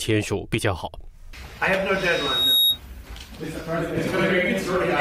签署比较好。